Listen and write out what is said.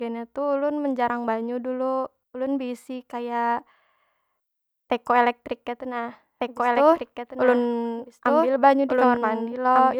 energennya tu, ulun menjarang banyu dulu. Ulun beisi kaya, teko elektrik kaytu nah. Habis tu, ulun ambil banyu di kamar mandi lo.